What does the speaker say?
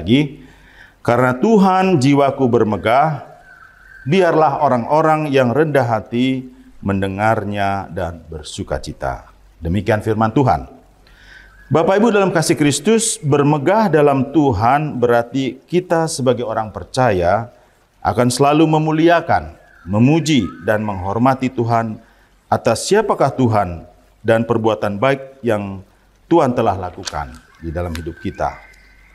lagi. Karena Tuhan jiwaku bermegah, biarlah orang-orang yang rendah hati mendengarnya dan bersuka cita. Demikian firman Tuhan. Bapak Ibu dalam kasih Kristus, bermegah dalam Tuhan berarti kita sebagai orang percaya akan selalu memuliakan, memuji dan menghormati Tuhan atas siapakah Tuhan dan perbuatan baik yang Tuhan telah lakukan di dalam hidup kita.